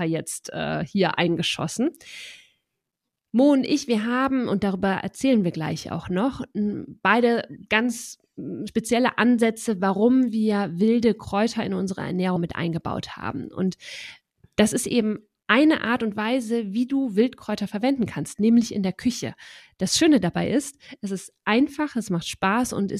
jetzt äh, hier eingeschossen? Mo und ich, wir haben, und darüber erzählen wir gleich auch noch, beide ganz spezielle Ansätze, warum wir wilde Kräuter in unsere Ernährung mit eingebaut haben. Und das ist eben eine Art und Weise, wie du Wildkräuter verwenden kannst, nämlich in der Küche. Das Schöne dabei ist, es ist einfach, es macht Spaß und